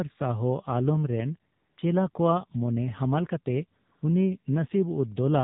ᱥᱟᱦᱚ ᱟᱞᱚᱢ ᱨᱮᱱ ᱪᱮᱞᱟ ᱠᱚᱣᱟᱜ ᱢᱚᱱᱮ ᱦᱟᱢᱟᱞ ᱠᱟᱛᱮ ᱩᱱᱤ 'ᱱᱟᱥᱤᱵᱼᱩᱫᱼᱫᱳᱞᱟ'